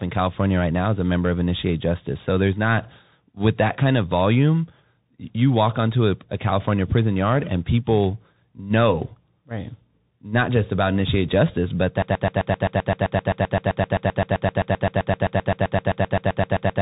in California right now as a member of Initiate Justice. So there's not with that kind of volume, you walk onto a, a California prison yard and people know Right not just about initiate justice, but that